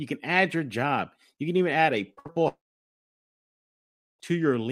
You can add your job. You can even add a purple your